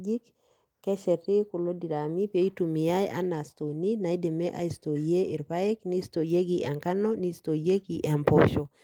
kesheti kulo diraami pee itumiai anaa storeni naidimi aistoreye irpaek, nistoreyeki enkano, nistoreyeki empoosho.